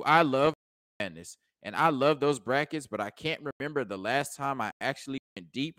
I love Madness. And I love those brackets, but I can't remember the last time I went deep